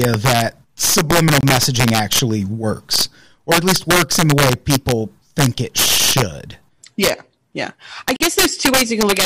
that subliminal messaging actually works, or at least works in the way people think it should. Yeah. Yeah. I guess there's two ways you can look at